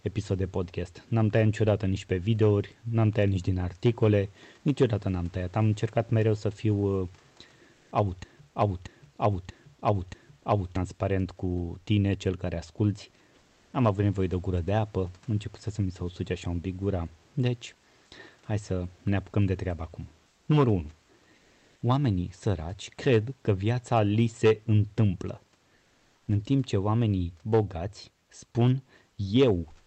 episod de podcast. N-am tăiat niciodată nici pe videouri, n-am tăiat nici din articole, niciodată n-am tăiat. Am încercat mereu să fiu uh, autentic transparent cu tine, cel care asculti, am avut nevoie de o gură de apă, început să mi se usuce așa un pic gura. Deci, hai să ne apucăm de treabă acum. Numărul 1. Oamenii săraci cred că viața li se întâmplă, în timp ce oamenii bogați spun eu